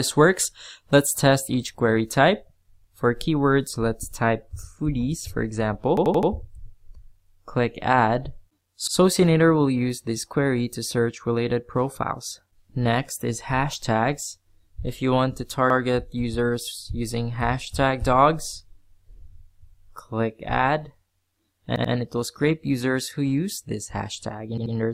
this works, let's test each query type. For keywords, let's type foodies, for example. Click Add. Socinator will use this query to search related profiles. Next is hashtags. If you want to target users using hashtag dogs, click Add and it will scrape users who use this hashtag in their